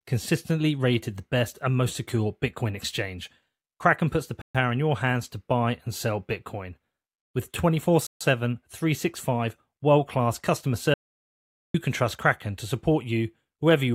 consistently rated the best and most secure Bitcoin exchange. Kraken puts the power in your hands to buy and sell Bitcoin. With 24 7, 365, world class customer service, you can trust Kraken to support you whoever you